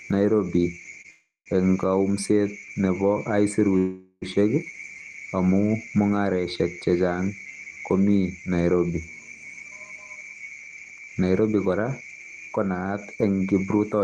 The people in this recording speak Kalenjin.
Nairobi eng kaumset nebo aisirushek